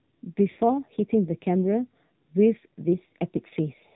before hitting the camera with this epic face